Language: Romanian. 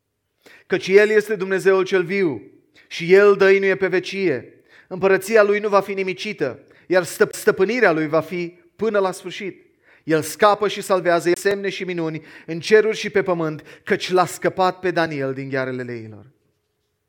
Căci El este Dumnezeul cel viu și El dăinuie pe vecie. Împărăția Lui nu va fi nimicită, iar stăpânirea Lui va fi până la sfârșit. El scapă și salvează, El semne și minuni în ceruri și pe pământ, căci l-a scăpat pe Daniel din ghearele leilor.